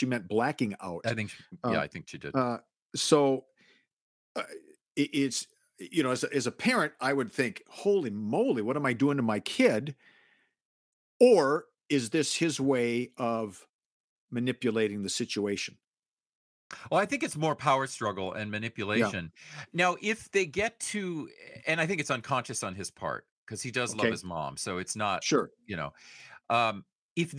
she meant blacking out. I think, she, uh, yeah, uh, I think she did. Uh, so uh, it, it's, you know, as a, as a parent, I would think, holy moly, what am I doing to my kid? Or is this his way of manipulating the situation? Well, oh, I think it's more power struggle and manipulation. Yeah. Now, if they get to, and I think it's unconscious on his part because he does okay. love his mom, so it's not sure. You know, um, if